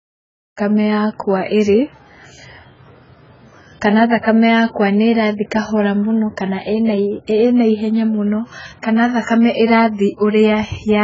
pressure ya thakame yakwa ĩrĩ, kana thakame yakwa nĩ ĩrathi kahora mũno kana ĩna ihenya mũno kana thakame ĩrathi ũrĩa